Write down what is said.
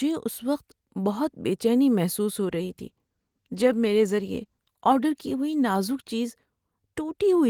اس وقت بہت بے چینی محسوس ہو رہی تھی جب میرے ذریعے آرڈر کی ہوئی نازک چیز ٹوٹی ہوئی